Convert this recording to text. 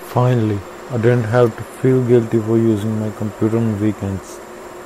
Finally I didn't have to feel guilty for using my computer on weekends.